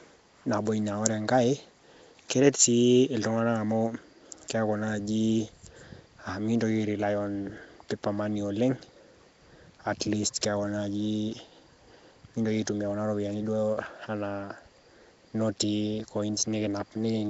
nabo Ina ore enkae keret sii iltunganak amu keeku naaji mikintoki ai rely on paper money oleng. at least keeku naaji kintoki aitumia Kuna ropiyiani duo anaa inotii coins nikinap.